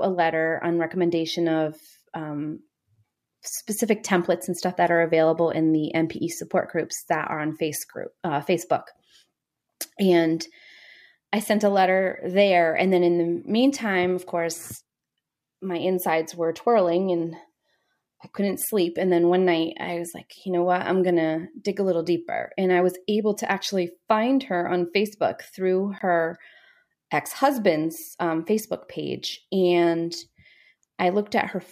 a letter on recommendation of um, specific templates and stuff that are available in the NPE support groups that are on uh, Facebook. And I sent a letter there. And then in the meantime, of course, my insides were twirling and I couldn't sleep. And then one night I was like, you know what? I'm going to dig a little deeper. And I was able to actually find her on Facebook through her ex husband's um, Facebook page. And I looked at her